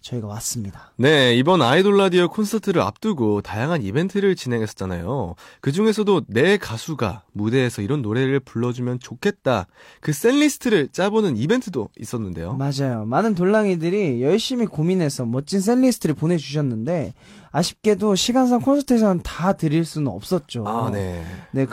저희가 왔습니다. 네, 이번 아이돌 라디오 콘서트를 앞두고 다양한 이벤트를 진행했었잖아요. 그 중에서도 내 네 가수가 무대에서 이런 노래를 불러주면 좋겠다. 그 셀리스트를 짜보는 이벤트도 있었는데요. 맞아요. 많은 돌랑이들이 열심히 고민해서 멋진 셀리스트를 보내주셨는데, 아쉽게도 시간상 콘서트에서는 다 드릴 수는 없었죠. 아, 네. 네,